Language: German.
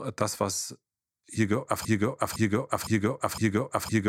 das, was hier erfragt